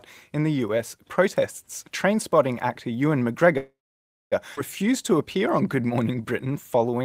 in the US protests. Trainspotting actor Ewan McGregor refused to appear on Good Morning Britain following